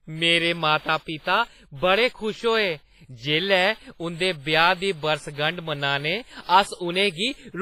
मेरे माता-पिता बड़े खुश होए जेल्लै उं’दे ब्याह् दी बरसगंढ मनान अस उ’नें गी